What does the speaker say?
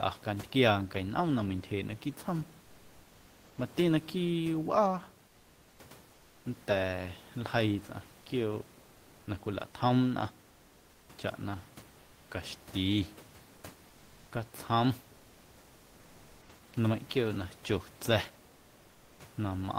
cantquiaa nqueⁿ nꞌoom na meiⁿntyjeeꞌ naquiiꞌ tsjoom mati naquiiꞌ wꞌaa nnda̱a̱ nljeii tsꞌaⁿ quiooꞌ na cwilatjom nnꞌaⁿ chaꞌ na caxti, catsjom nmeiⁿꞌ quiooꞌ na cho tsa̱ na mꞌaⁿ